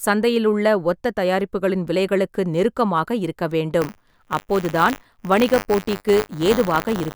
சந்தையிலுள்ள ஒத்த தயாரிப்புகளின் விலைகளுக்கு நெருக்கமாக இருக்கவேண்டும், அப்போதுதான் வணிகப் போட்டிக்கு ஏதுவாக